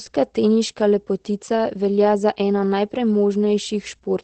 Ruska teniška lepotica velja za eno najpremožnejših